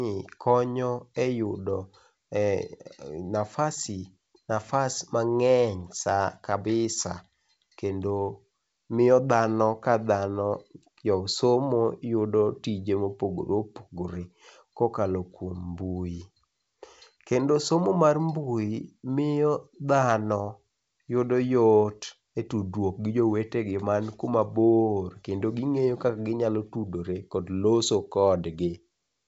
ni konyo eyudo e nafasi, nafas mang'eny sa kabisa kendo miyo dhano kadhano josomo yudo tije mopogore opogore kokalo kuom mbui. Kendo somo mar mbui miyo dhano yudo yot etudruok gi jowetegi man kuma bor kendo ging'eyo kaka ginyalo tudore kod loso kodgi.